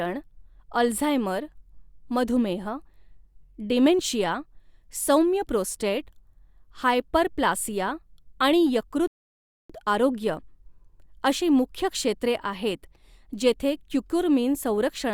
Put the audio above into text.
Alzheimer, मधुमेह, dementia, सौम्य prostate, hyperplasia आणि यकृत आरोग्य अशी मुख्य क्षेत्रे आहेत जेथे क्युकुरमिन संरक्षणाला